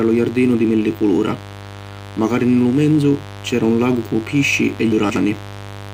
lu jardinu di milli culura. Macari ni lu menzu c’era un lagu cu pisci e giurani.